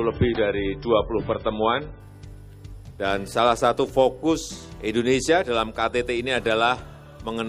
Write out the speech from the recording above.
lebih dari 20 pertemuan, dan salah satu fokus Indonesia dalam KTT ini adalah